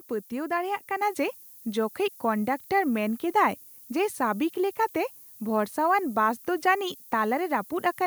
ᱯᱟᱹᱛᱭᱟᱹᱣ ᱫᱟᱲᱮᱭᱟᱜ ᱠᱟᱱᱟ ᱡᱮ ᱡᱚᱠᱷᱮᱡ ᱠᱚᱱᱰᱟᱠᱴᱚᱨ ᱢᱮᱱ ᱠᱮᱫᱟᱭ ᱡᱮ ᱥᱟᱹᱵᱤᱠ ᱞᱮᱠᱟᱛᱮ ᱵᱷᱚᱨᱥᱟᱣᱟᱱ ᱵᱟᱥ ᱫᱚ ᱡᱟᱹᱱᱤᱡ ᱛᱟᱞᱟ ᱨᱮ ᱨᱟᱹᱯᱩᱫ